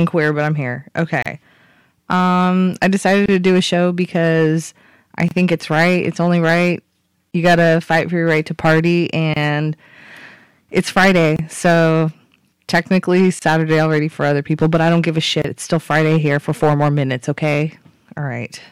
queer, but I'm here. Okay. Um, I decided to do a show because I think it's right. It's only right. You got to fight for your right to party. And it's Friday. So technically Saturday already for other people, but I don't give a shit. It's still Friday here for four more minutes. Okay. All right.